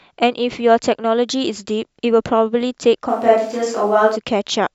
and if your technology is deep it will probably take competitors a while to catch up